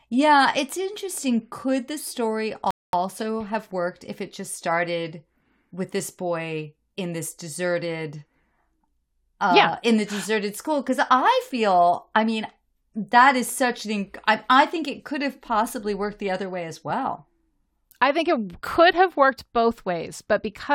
Yeah, it's interesting. Could the story also have worked if it just started with this boy in this deserted uh, yeah. in the deserted school because i feel i mean that is such an I, I think it could have possibly worked the other way as well i think it could have worked both ways but because